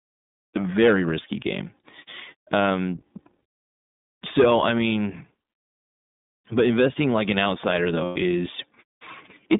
a very risky game. Um so, I mean, but investing like an outsider though is it's